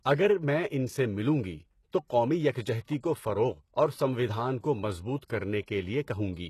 اگر میں ان سے ملوں گی تو قومی یکجہتی کو فروغ اور سموِدھان کو مضبوط کرنے کے لیے کہوں گی۔